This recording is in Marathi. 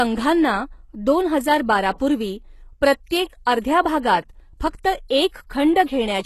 संघांना दोन हजार बारा पूर्वी, प्रत्येक अर्ध्या भागात फक्त एक खंड घेण्याची